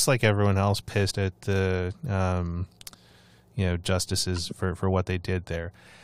like everyone else pissed at the um, you know justices for for what they did there.